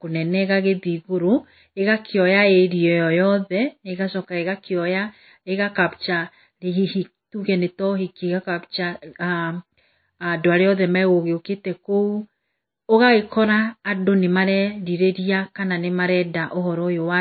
kũnene ĩgagĩthiĩ igũrũ ĩgakĩoya ĩria ĩyo yothe ĩgacoka ĩgakĩoya, ĩgacapcture hihi tuge nĩ ta ũhiki ĩgakapcha andũ arĩa othe magũgĩũkĩte kũu. Ũgagĩkora andũ nĩ marerirĩria kana nĩmarenda ũhoro ũyũ wa